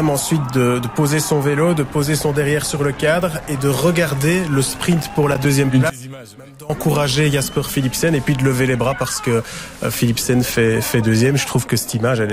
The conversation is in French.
ensuite de, poser son vélo, de poser son derrière sur le cadre et de regarder le sprint pour la deuxième Une place. Images, même d'encourager Jasper Philipsen et puis de lever les bras parce que euh, Philipsen fait, fait deuxième. Je trouve que cette image, elle